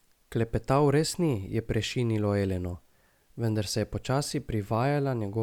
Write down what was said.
Klepetav res ni, je prešinilo Eleno, vendar se je počasi privajala